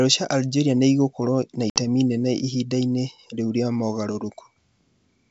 cia Algeria nĩ igũkorũo na itemi inene ihinda-inĩ rĩu rĩa mogarũrũku.